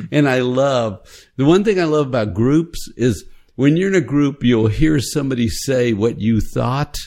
And I love the one thing I love about groups is when you're in a group, you'll hear somebody say what you thought,